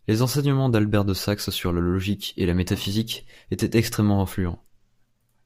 Les enseignements d'Albert de Saxe sur la logique et la métaphysique étaient extrêmement influents.